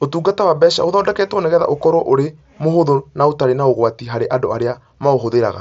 Ũtungata wa mbeca ũthondeketwo nigetha ũkorwo ũrĩ mũhũthũ na ũtarĩ na ũgwati harĩ andũ ari maũhũthĩraga.